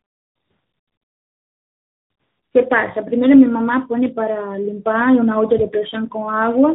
¿Qué pasa? Primero mi mamá pone para limpar una olla de presión con agua